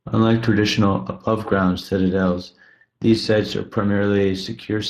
Unlike traditional above-ground citadels, these sites are primarily secure